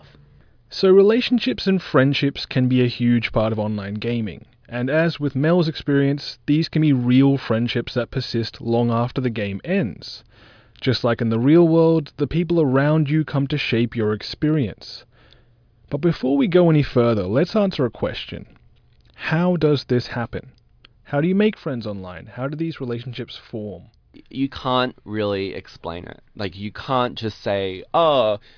off. So relationships and friendships can be a huge part of online gaming. And as with Mel's experience, these can be real friendships that persist long after the game ends. Just like in the real world, the people around you come to shape your experience. But before we go any further, let's answer a question How does this happen? How do you make friends online? How do these relationships form? You can't really explain it. Like, you can't just say, oh,